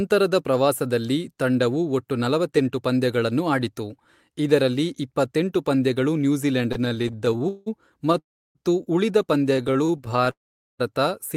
ನಂತರದ ಪ್ರವಾಸದಲ್ಲಿ, ತಂಡವು ಒಟ್ಟು ನಲವತ್ತೆಂಟು ಪಂದ್ಯಗಳನ್ನು ಆಡಿತು, ಇದರಲ್ಲಿ ಇಪ್ಪತ್ತೆಂಟು ಪಂದ್ಯಗಳು ನ್ಯೂಜಿಲೆಂಡ್ ನಲ್ಲಿದ್ದವು ಮತ್ತು ಉಳಿದ ಪಂದ್ಯಗಳು ಭಾರತ,